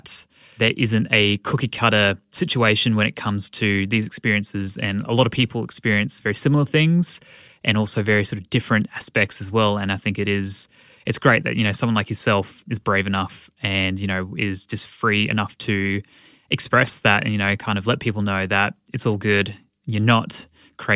that there isn't a cookie cutter situation when it comes to these experiences. And a lot of people experience very similar things and also very sort of different aspects as well. And I think it is it's great that you know someone like yourself is brave enough and you know is just free enough to express that and you know kind of let people know that it's all good. You're not